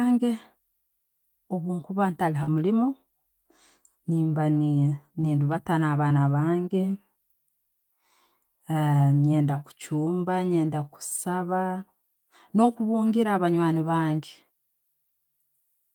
bwange obwonkuba ntali hamuliimu, nemba nendiibata na'abbana bange, nyenda kuchumba, nyenda kusaaba no'kubungiira abanyani bange.